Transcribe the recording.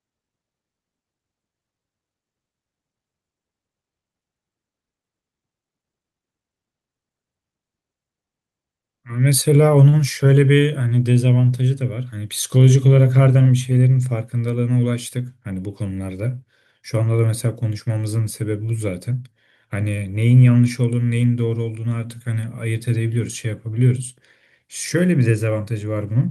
Ama mesela onun şöyle bir hani dezavantajı da var. Hani psikolojik olarak harbiden bir şeylerin farkındalığına ulaştık. Hani bu konularda. Şu anda da mesela konuşmamızın sebebi bu zaten. Hani neyin yanlış olduğunu, neyin doğru olduğunu artık hani ayırt edebiliyoruz, şey yapabiliyoruz. Şöyle bir dezavantajı var bunun.